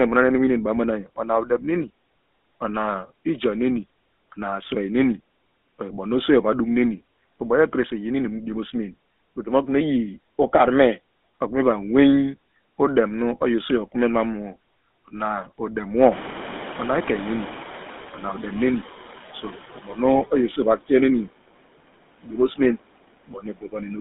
enmoeni inwinwni bam nani oyo udemneni ija neni nu anwni nu aswey neni oyo bonu osoyo ova dumnen ubonyo kress iyinium idiom semen olomokin iyi ukar me okunu va nwey udem nu oyisomu okumen mamm ona udem wo ona ekeuny ona udem neni so ubomu ibobosemen